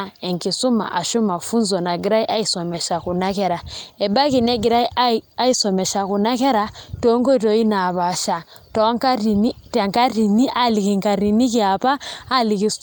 enkisuma ashu mafunzo nagirai aisomesha kuna kera, baiki negirai aisomesha kuna kera tonkoitoi naapaasha tenkatini aaliki enkatini e apa aaliki